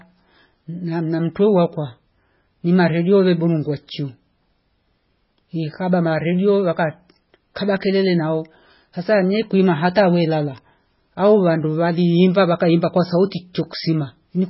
nam- namtowaka ni maredio ze bungwa chu yekaba maredio waka kk- kaba kelele nao asa nyekwima hata we lala au vandu valiimva wakaimba sauti choksima